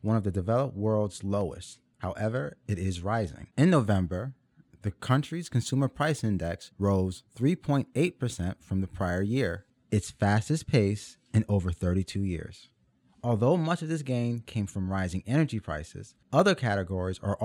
one of the developed world's lowest. However, it is rising. In November, the country's consumer price index rose 3.8% from the prior year, its fastest pace in over 32 years. Although much of this gain came from rising energy prices, other categories are